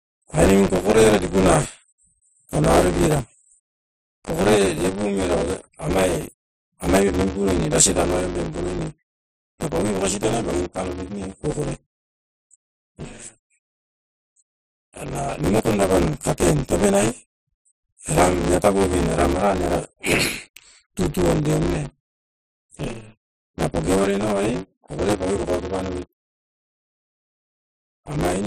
Ainemin kokore era dikuna, tana uare biran, kokore iabu mirau oge amai-amai pep nimpu noini dasit anoim pem pu noini. Na paui makasi tanan mangi nip pan oupit ne, kokore e na nima kunda ven katen, taven ai? Eran ia tabubin eram eran era tutuon deu'o ne, e na poki uaren na uai okore paui dokaut oupan ouit. Amain